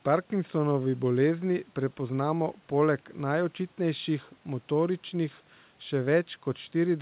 parkinsonovi bolezni prepoznamo poleg najočitnejših motoričnih še več kot